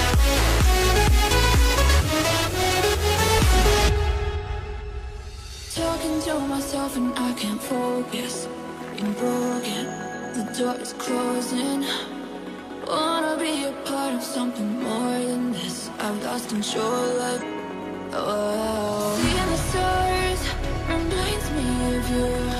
door is closing Wanna be a part of something more than this I've lost control of Oh See the stars, reminds me of you